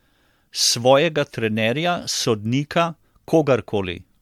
Svojega trenerja, sodnika, kogarkoli ...